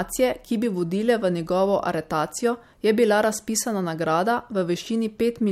ki bi vodile v njegovo aretacijo, je bila razpisana nagrada v višini pet